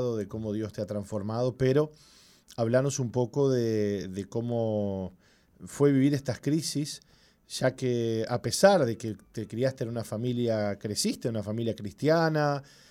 de cómo Dios te ha transformado, pero háblanos un poco de, cómo fue vivir estas crisis, ya que a pesar de que te criaste en una familia, creciste en una familia cristiana,